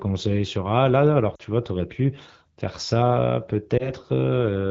conseils sur Ah là, là, alors tu vois, tu aurais pu faire ça, peut-être, euh,